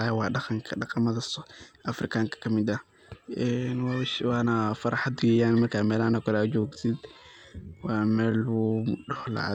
wa daqanka daqamada afrikanka kamid ah een waana farxaad weyaan markad melaxaan oo kale aad jogtid waa mel lagu dhoola